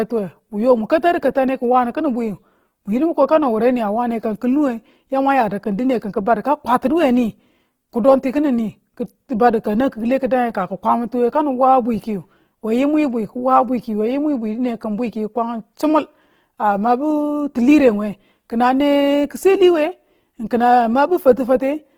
wetuwe wu yo mun katadu takane ki wanu kini bweyu mu yidu mwi ko kano du wureni a wane kini bwikiyu mu yidu kano wureni a wane ka ng kil nu ye yamwang yadu nin dine kin ki̱ badu ka kwatinu we nii kidon ti kining nii ki̱ badu ka nan ki̱kikile kikidangeng ka ki̱ kwa min tuwe kanin wa bwi kiyu we yimwi bwi ki wa bwi kiyu yu we yimwi bwi dine kin bwi kiyu kwang sumul a mabu tilireng kin na kiseli we ng kin a mabu fatefate